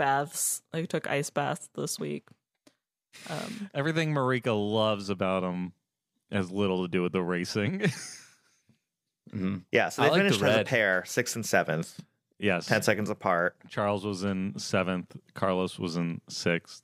baths. They took ice baths this week. Um, Everything Marika loves about them has little to do with the racing. mm-hmm. Yeah, so they like finished the as a pair, sixth and seventh. Yes. 10 seconds apart. Charles was in seventh. Carlos was in sixth.